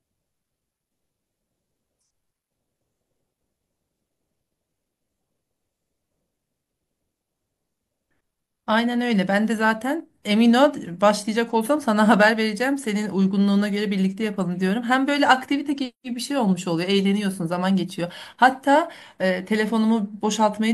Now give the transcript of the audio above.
Aynen öyle. Ben de zaten emin ol başlayacak olsam sana haber vereceğim. Senin uygunluğuna göre birlikte yapalım diyorum. Hem böyle aktivite gibi bir şey olmuş oluyor. Eğleniyorsun, zaman geçiyor. Hatta e, telefonumu boşaltmayı